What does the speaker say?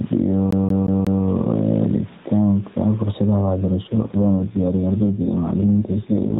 helitaanka fursadaha waxbarasho, loona diyaariyo ardayda iyo macallimiinta si ay ula